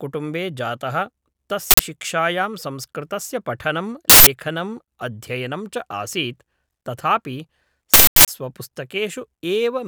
जातः, तस्य शिक्षायां संस्कृतस्य पठनं, लेखनं, अध्ययनं च आसीत्, तथापि सः स्वपुस्तकेषु एव